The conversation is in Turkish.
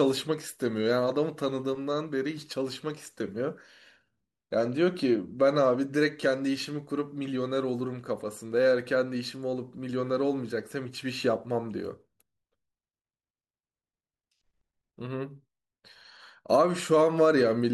çalışmak istemiyor. Yani adamı tanıdığımdan beri hiç çalışmak istemiyor. Yani diyor ki ben abi direkt kendi işimi kurup milyoner olurum kafasında. Eğer kendi işim olup milyoner olmayacaksam hiçbir şey yapmam diyor. Hı hı. Abi şu an var ya Milli